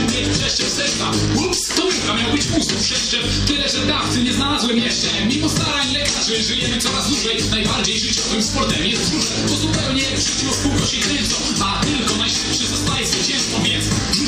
nie przeszyw serca Ups, to piłka miał być pustą przeszczep Tyle, że dawcy nie znalazłem jeszcze Mimo starań lekarzy żyjemy coraz dłużej Najbardziej życiowym sportem jest brzusze Bo zupełnie jak w życiu w kółko się kręcą A tylko najszybszy zostaje zwycięstwo Więc brzusze